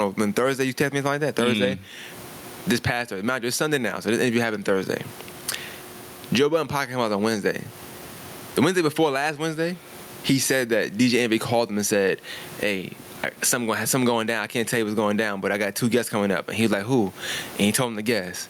know when Thursday. You text me something like that Thursday. Mm. This past Thursday, mind you, it's Sunday now, so this interview happened Thursday. Joe Budden podcast came out on Wednesday. The Wednesday before last Wednesday, he said that DJ Envy called him and said, "Hey, something going something going down. I can't tell you what's going down, but I got two guests coming up." And he was like, "Who?" And he told him the guests.